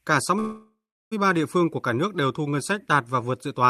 cả 63 địa phương của cả nước đều thu ngân sách đạt và vượt dự toán.